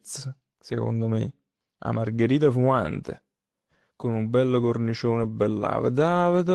pizza secondo me. 'A margherita fumante. Cu nu bell cornicione, bell avet avet.